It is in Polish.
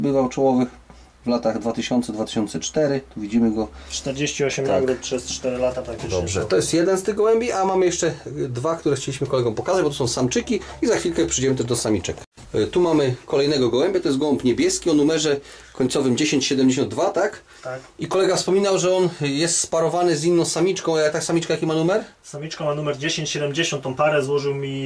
zdobywał czołowych w latach 2000-2004. Tu widzimy go. 48 tak. nagród przez 4 lata praktycznie. Dobrze, to jest jeden z tych gołębi, a mamy jeszcze dwa, które chcieliśmy kolegom pokazać, bo to są samczyki i za chwilkę przyjdziemy też do samiczek. E, tu mamy kolejnego gołębia, to jest gołąb niebieski o numerze końcowym 1072, tak? Tak. I kolega wspominał, że on jest sparowany z inną samiczką, a ta samiczka jaki ma numer? Samiczka ma numer 1070, tą parę złożył mi,